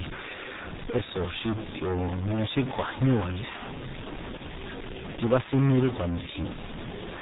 eso̱ xi ti̱o̱ña xí ku̱a̱jñúba̱ne̱ tibásíníérí ku̱a̱ni̱tji̱e̱n